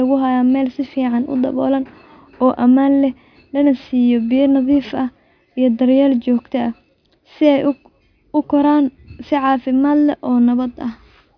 lagu hayo meel si fiican u daboolan oo ammaan ah, lana siiyo biyo nadiif ah iyo daryeel joogto ah si ay u koraan si caafimaad leh oo nabad ah.